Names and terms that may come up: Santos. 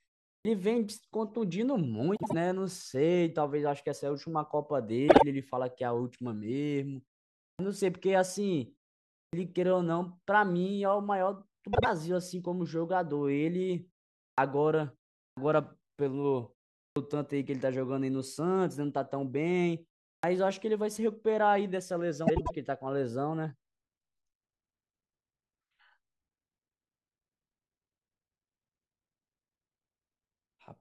Ele vem se contundindo muito, né? Não sei, talvez acho que essa é a última Copa dele. Ele fala que é a última mesmo. Mas não sei, porque assim, ele, queira ou não, pra mim é o maior do Brasil, assim, como jogador. Ele agora, agora pelo, pelo tanto aí que ele tá jogando aí no Santos, né, não tá tão bem. Mas eu acho que ele vai se recuperar aí dessa lesão dele, que ele tá com a lesão, né?